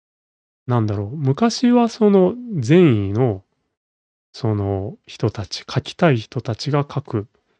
なんだろう、昔はその善意のその人たち、書きたい人たちが書く